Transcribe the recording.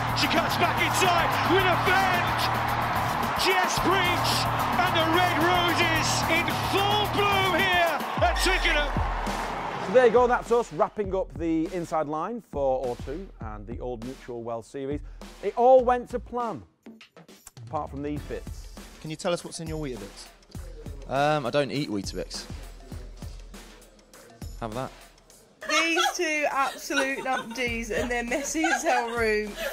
She cuts back inside with a bend. Jess Breach and the Red Roses in full bloom here at Twickenham. So there you go, that's us wrapping up the inside line for O2 and the Old Mutual Wealth series. It all went to plan, apart from these bits. Can you tell us what's in your Weetabix? Um, I don't eat Weetabix. Have that these two absolute numpties in their messy as hell room,